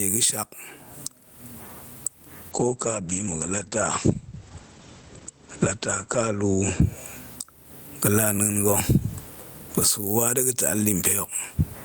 ya̱shak ko ka mma̱ ga̱la ta, la taa kalu ga̱laa na̱a̱n ga̱ ga̱suu wada̱ ga̱ talɗi mpe hok,